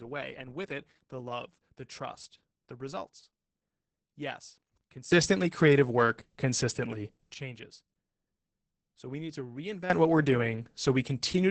away, and with it, the love, the trust, the results. Yes, consistently creative work consistently changes. So we need to reinvent what we're doing so we continue